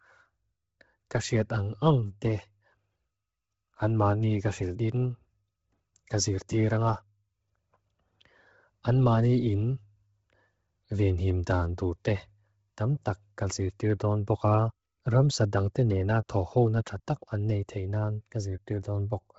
kaxet ang ang te. Anmani kaxel din, kaxir tira nga. Anmani in, venhim dan dur te. Tam tak kaxir tir don boka. Ram sadang te nena toho na chatak ane te nan kaxir tir don boka.